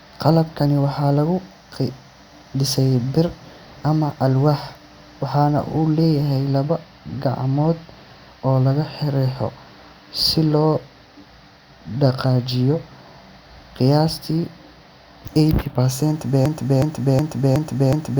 Qalabkan waxaa lagu dhisay bir ama alwaax, waxaana uu leeyahay laba gacanood oo laga riixo si loo dhaqaajiyo. Qiyaastii eighty percent beeraleyda